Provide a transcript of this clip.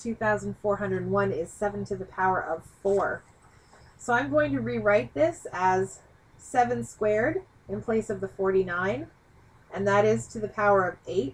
2,401 is 7 to the power of 4. So I'm going to rewrite this as 7 squared in place of the 49. And that is to the power of 8.